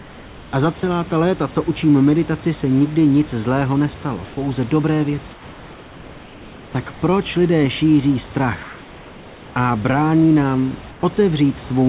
A za celá ta léta, co učím meditaci, se nikdy nic zlého nestalo, pouze dobré věci. Tak proč lidé šíří strach a brání nám otevřít svou